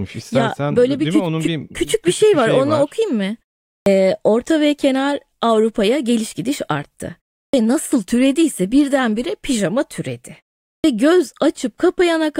İstersen ya böyle bir, kü- mi? Onun bir küçük, küçük şey bir şey var. Şey Onu var. okuyayım mı? Ee, orta ve kenar Avrupa'ya geliş gidiş arttı ve nasıl türediyse birdenbire pijama türedi ve göz açıp kapayana